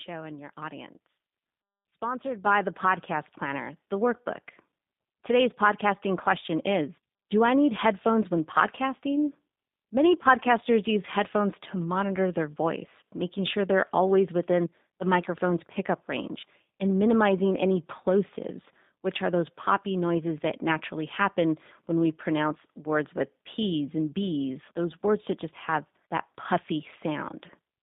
show and your audience. Sponsored by the Podcast Planner, the workbook. Today's podcasting question is Do I need headphones when podcasting? Many podcasters use headphones to monitor their voice, making sure they're always within the microphone's pickup range and minimizing any plosives, which are those poppy noises that naturally happen when we pronounce words with P's and B's, those words that just have that puffy sound.